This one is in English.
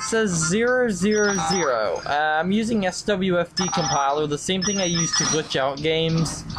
says 000. Uh, I'm using SWF decompiler, the same thing I use to glitch out games.